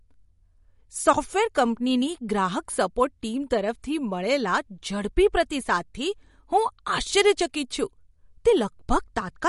Software કંપનીની ગ્રાહક support team તરફથી મળેલા ઝડપી પ્રતિસાદથી હું આશ્ચર્યચકિત છું. તે લગભગ તાત્કાલિક